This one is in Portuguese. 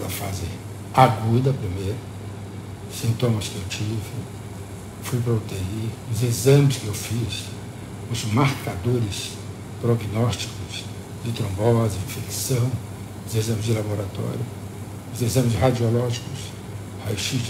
da fase aguda primeiro, sintomas que eu tive, fui para a UTI, os exames que eu fiz, os marcadores prognósticos de trombose, infecção, os exames de laboratório, os exames radiológicos, raio-x de